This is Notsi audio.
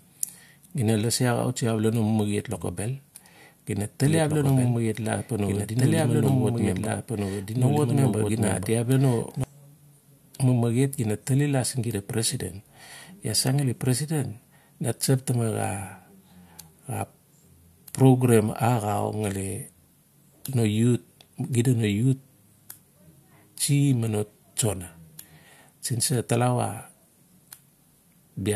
di na lasi axautsi abala no mamaet lokobel di tali abala no mamaet pan xadi no liman no ward member. No ward member gi na adi abala no mamaet gim na tali sa siin xida president. Iaasan ngali president na tsap taman xa-xa programe axau ngali no youth xida no youth tsi ma no tsona siin sa tawala bia.